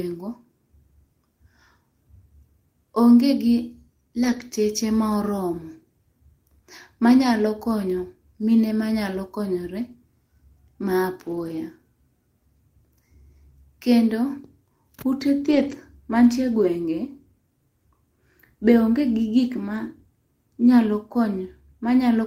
gweng' go, onge lakteche ma oromo ma nyalo konyo mine ma nyalo konyore ma apoya. Kendo ute thieth ma nitie e gwenge be onge gi gik ma nyalo